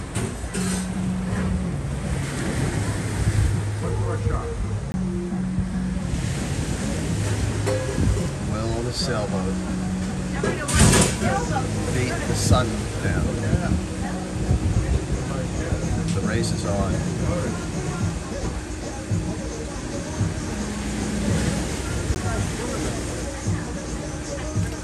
Well on a sailboat. Beat the sun down braces on.